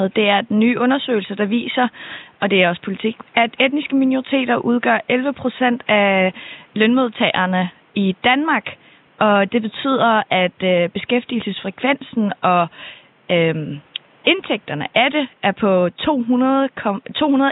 det er den nye undersøgelse, der viser, og det er også politik, at etniske minoriteter udgør 11 procent af lønmodtagerne i Danmark. Og det betyder, at øh, beskæftigelsesfrekvensen og øh, Indtægterne af det er på 200, 211